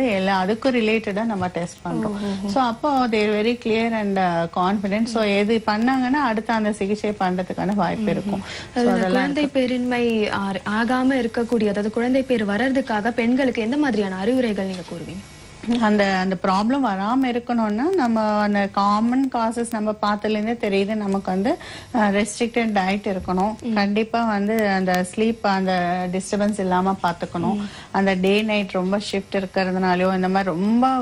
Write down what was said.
எல்லா அதுக்கும் ரிலேட்டடாக நம்ம டெஸ்ட் பண்ணுறோம் ஸோ அப்போ they're very clear and confident so எது பண்ணாங்கன்னா அடுத்த அந்த சிகிச்சை பண்ணுறதுக்கான வாய்ப்பு இருக்கும் குழந்தை பேரின்மை ஆகாமல் இருக்கக்கூடிய அதாவது குழந்தை பேர் வர்றதுக்காக பெண்களுக்கு எந்த மாதிரியான அறிவுரைகள் நீங்கள் கூறுவீங்க அந்த அந்த ப்ராப்ளம் வராமல் இருக்கணும்னா நம்ம அந்த காமன் காசஸ் நம்ம பார்த்ததுலேருந்தே தெரியுது நமக்கு வந்து ரெஸ்ட்ரிக்டட் டயட் இருக்கணும் கண்டிப்பாக வந்து அந்த ஸ்லீப் அந்த டிஸ்டர்பன்ஸ் இல்லாமல் பார்த்துக்கணும் அந்த டே நைட் ரொம்ப ஷிஃப்ட் இருக்கிறதுனாலயோ இந்த மாதிரி ரொம்ப